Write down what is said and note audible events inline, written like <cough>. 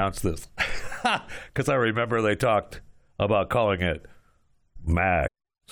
announced this. <laughs> Cuz I remember they talked about calling it Max.